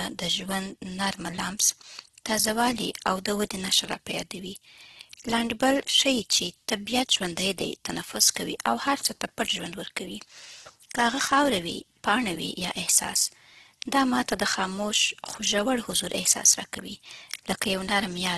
د ژوند نرمه لمس، تازه‌والی، او د ودې نښه راپه یادوي. لندبل ښيي چې طبیعت ژوندی دی، تنفس کوي، او هر څه ته پټ ژوند ورکوي، که هغه خاوره وي، پاڼه وي، یا احساس. دا ما ته د خاموش خو ژور حضور احساس راکوي، لکه یو نرم یاد